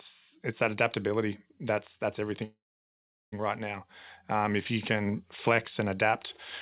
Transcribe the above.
it's it's that adaptability. That's that's everything right now. Um, if you can flex and adapt